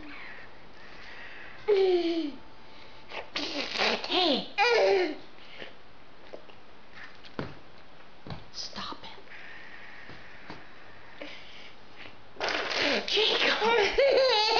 hey! Stop it. Stop it.